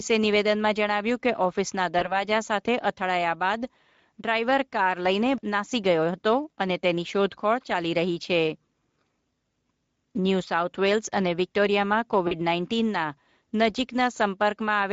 નિવેદનમાં જણાવ્યું કે ઓફિસના દરવાજા સાથે અથડાયા બાદ ડ્રાઈવર કાર લઈને નાસી ગયો હતો અને તેની શોધખોળ ચાલી રહી છે ન્યૂ સાઉથ વેલ્સ અને વિક્ટોરિયામાં કોવિડ નાઇન્ટીનના નજીકના સંપર્કમાં